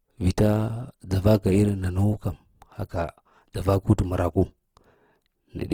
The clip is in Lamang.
vita dzavaka irin nanu kəm. Haka dzavaku t marakwu. Neɗe